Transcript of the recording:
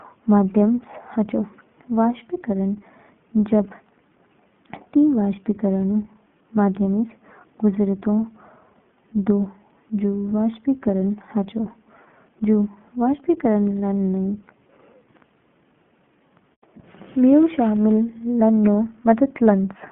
माध्यमस हाचो। वाष्पीकरण जब ती विकिरणऊ माध्यमस गुजरेतो, दो जू वाष्पीकरण हाचो। जू वाष्पीकरण लान रंग मीऊ शामिल लानू मदद लानतो।